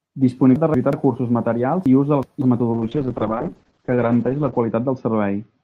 Disponibilitat de recursos materials i ús de les metodologies de treball que garanteix la qualitat del servei.